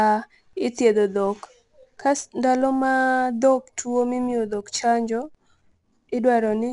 ithiedho dhok ka ndalo ma dhok tuo mimiyo dhok chanjo idwaro ni